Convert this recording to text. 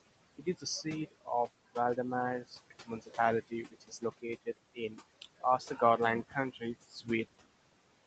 It is the seat of Valdemarsvik Municipality which is located in Östergötland County, Sweden.